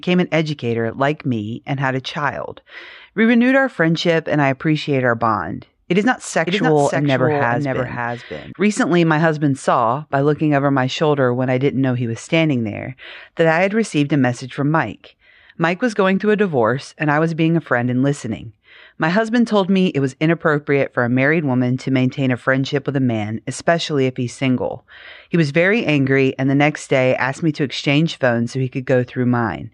became an educator like me, and had a child. We renewed our friendship and I appreciate our bond. It is not sexual and never has been. Recently, my husband saw, by looking over my shoulder when I didn't know he was standing there, that I had received a message from Mike. Mike was going through a divorce and I was being a friend and listening. My husband told me it was inappropriate for a married woman to maintain a friendship with a man, especially if he's single. He was very angry and the next day asked me to exchange phones so he could go through mine.